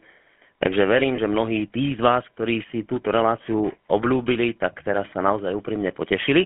Takže verím, že mnohí tí z vás, ktorí si túto reláciu obľúbili, tak teraz sa naozaj úprimne potešili.